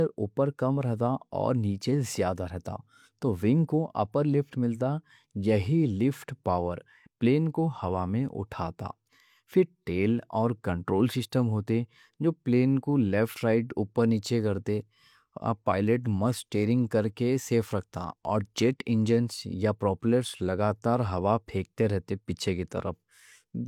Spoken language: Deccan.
اوپر کم رہتا اور نیچے زیادہ رہتا۔ تو وِنگز کو اوپر لفٹ ملتا، یہی لفٹ پاور پلین کو ہوا میں اٹھاتا۔ پھر ٹیل اور کنٹرول سسٹم ہوتے جو پلین کو لیفٹ رائٹ، اوپر نیچے کرتے۔ پائلٹ مست سٹیئرنگ کرکے سیف رکھتا۔ اور جیٹ انجن یا پروپیلرز لگاتار ہوا پھینکتے رہتے پچھے کی طرف،